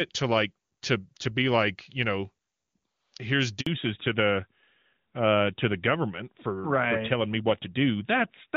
it to like to to be like you know here's deuces to the uh, to the government for, right. for telling me what to do. That's